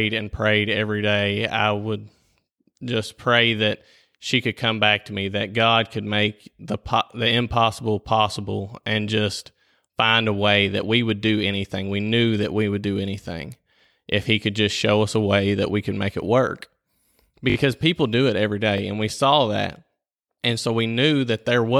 and prayed every day. I would just pray that she could come back to me, that God could make the po- the impossible possible and just find a way that we would do anything. We knew that we would do anything if he could just show us a way that we could make it work. Because people do it every day and we saw that. And so we knew that there was